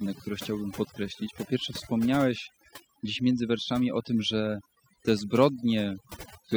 które chciałbym podkreślić. Po pierwsze, wspomniałeś gdzieś między werszami o tym, że te zbrodnie, które